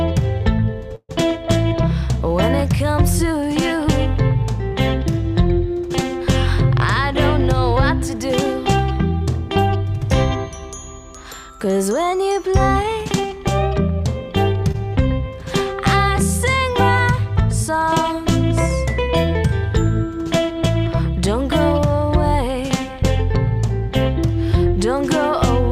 Cause when you play I sing my songs Don't go away Don't go